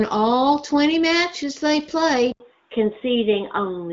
all twenty matches they played, conceding only